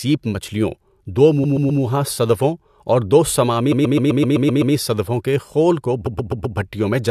سیپ مچھلیوں، دو مونہا صدفوں اور دو صمامی صدفوں کے خول کو بھٹیوں میں